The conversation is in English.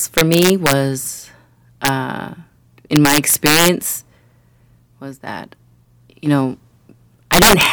for me was, uh, in my experience, was that, you know, I didn't